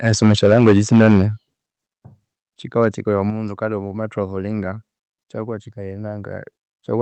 erisoma esyalanguage sinene kyikawathikaya omundu kale wamatravellinga kyikakuwathikaya enanga